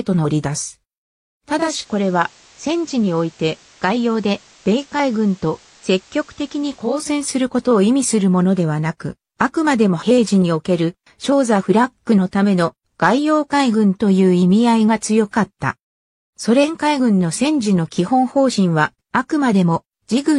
と乗り出す。ただしこれは戦時において外洋で米海軍と積極的に交戦することを意味するものではなく、あくまでも平時における、小座フラッグのための外洋海軍という意味合いが強かった。ソ連海軍の戦時の基本方針は、あくまでも自軍